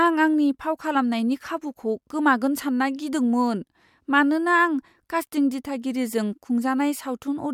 आं आंनि फाव खालामनायनि खाबुखौ गोमागोन सान्ना गिदोंमोन, मानोना आं कास्टिं दिथागिरिजों खुंजानाय सावथुन